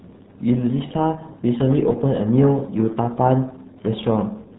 Yulisa recently opened a new Uthapam restaurant